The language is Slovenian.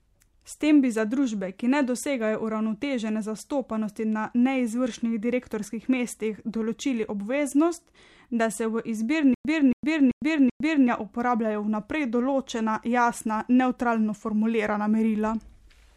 S tem bi za družbe, ki ne dosegajo uravnotežene zastopanosti na neizvršnih direktorskih mestih, določili obveznost, da se v izbirnih uporabljajo vnaprej določena, jasna, nevtralno formulirana merila.